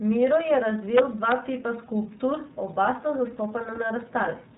Miro je razvil dva tipa skulptur, oba sta zastopana na razstavi.